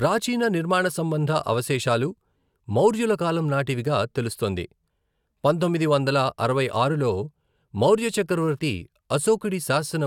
ప్రాచీన నిర్మాణసంబంధ అవశేషాలు మౌర్యుల కాలం నాటివిగా తెలుస్తోంది, పంతొమ్మిది వందల అరవై ఆరులో, మౌర్య చక్రవర్తి అశోకుడి శాసనం